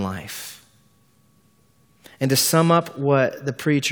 life. And to sum up what the preacher